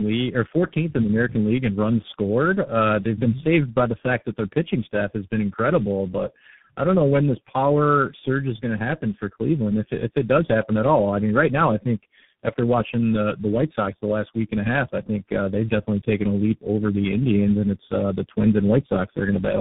League or 14th in the American League in runs scored. Uh, they've been mm-hmm. saved by the fact that their pitching staff has been incredible. But I don't know when this power surge is going to happen for Cleveland, if it, if it does happen at all. I mean, right now I think after watching the the White Sox the last week and a half, I think uh, they've definitely taken a leap over the Indians, and it's uh, the Twins and White Sox that are going to battle